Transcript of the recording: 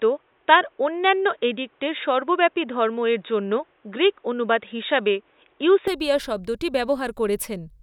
তাঁর অন্যান্য এডিক্টের সর্বব্যাপী 'ধর্ম' এর জন্য গ্রীক অনুবাদ হিসাবে ইউসেবিয়া শব্দটি ব্যবহার করেছেন।